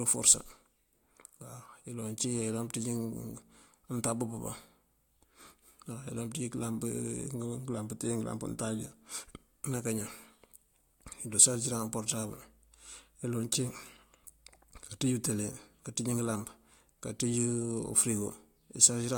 uforësa waw. Iloŋ cí ayëlan pënţíj untab umpëmban, ayëlan pënţíj ngëlamp untáajá dí kañan, dusarësëran porëtabël. Eloŋ cí kanţíj utele, kanţíj ngëlamp, kanţíj ufërigo, kësarësiran